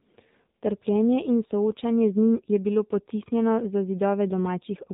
Trpljenje in soočanje z njim je bilo potisnjeno za zidove domačih